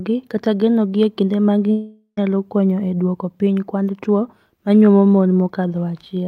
kata genogi e kinde ma nyalo konyo e duoko piny kwand chwo ma nyuomo mon mokadho achiel.